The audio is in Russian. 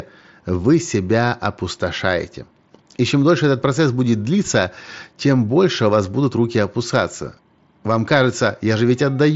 вы себя опустошаете. И чем дольше этот процесс будет длиться, тем больше у вас будут руки опускаться. Вам кажется, я же ведь отдаю,